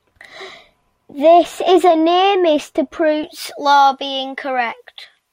This is a near miss to Prout's law being correct.